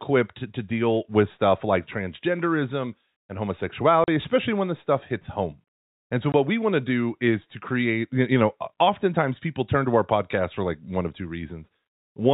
equipped to deal with stuff like transgenderism and homosexuality, especially when the stuff hits home. And so, what we want to do is to create, you know, oftentimes people turn to our podcast for like one of two reasons. One